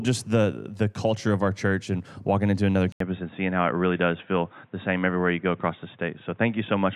just the the culture of our church and walking into another campus and seeing how it really does feel the same everywhere you go across the state so thank you so much